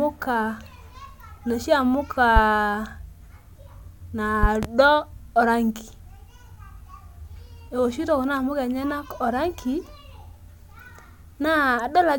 namuka noshi amuka nado orangi eoshito kuna amuka orangi